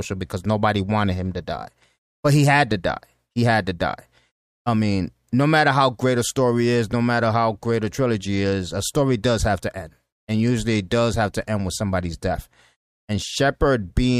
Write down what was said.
because nobody wanted him to die. But he had to die. He had to die. I mean, no matter how great a story is, no matter how great a trilogy is, a story does have to end. And usually it does have to end with somebody's death. And Shepard